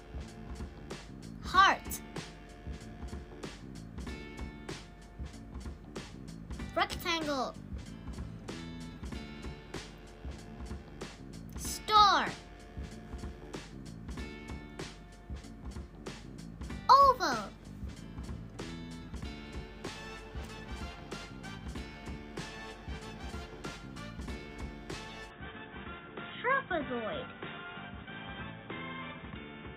Heart. Rectangle. purple. Trapezoid.